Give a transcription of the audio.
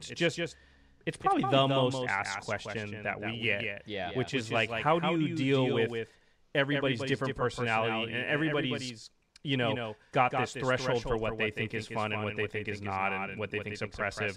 it's just it's probably the most asked question that we get. Yeah. Which is like, how do you deal with everybody's different personality and everybody's, you know, got this threshold for what they think is fun and what they think is not and what they think's oppressive